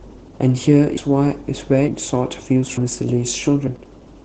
and here is where IT sought views from Mr Lee's children